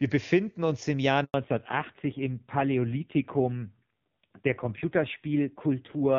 wir befinden uns im Jahr 1980 im Paläolithikum der Computerspielkultur.